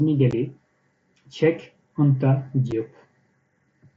sénégalais Cheikh Anta Diop.